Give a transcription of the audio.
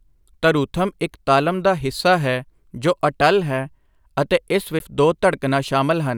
ਧਰੁਥਮ ਇੱਕ ਤਾਲਮ ਦਾ ਹਿੱਸਾ ਹੈ ਜੋ ਅਟੱਲ ਹੈ ਅਤੇ ਇਸ ਵਿੱਚ ਸਿਰਫ਼ ਦੋ ਧੜਕਣਾਂ ਸ਼ਾਮਲ ਹਨ।